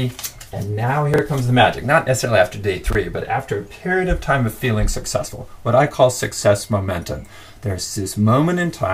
And now here comes the magic. Not necessarily after day three, but after a period of time of feeling successful, what I call success momentum. There's this moment in